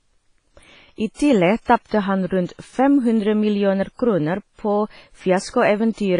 I tillegg tapte han rundt 500 millioner kroner på fiaskoeventyret